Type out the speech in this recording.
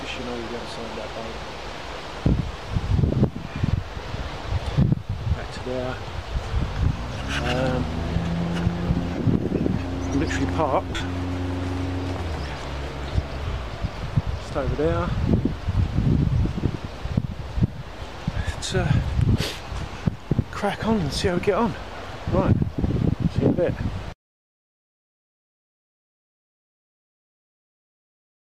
fishing over the other side of that boat there. Um, literally parked just over there. Let's uh, crack on and see how we get on. Right, see you in a bit.